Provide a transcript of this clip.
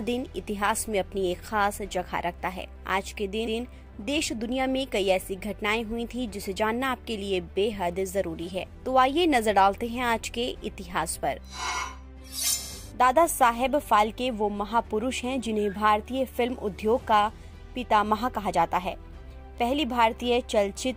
दिन इतिहास में अपनी एक खास जगह रखता है आज के दिन देश दुनिया में कई ऐसी घटनाएं हुई थी जिसे जानना आपके लिए बेहद जरूरी है तो आइए नजर डालते हैं आज के इतिहास पर दादा साहेब फालके वो महापुरुष हैं जिन्हें भारतीय फिल्म उद्योग का पितामह कहा जाता है पहली भारतीय चलचित्र